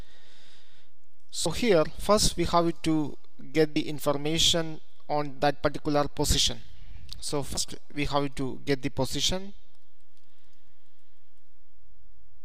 so here first we have to get the information on that particular position so first we have to get the position